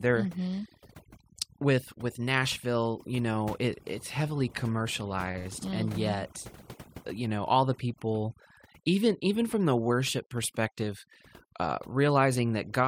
there. Mm-hmm. With, with Nashville, you know, it, it's heavily commercialized, mm-hmm. and yet, you know, all the people, even even from the worship perspective, uh, realizing that